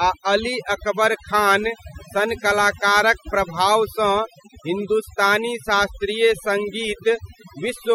अली अकबर खान सन कलाकारक प्रभावसँ हिन्दुस्तानी शास्त्रीय सङ्गीत विश्व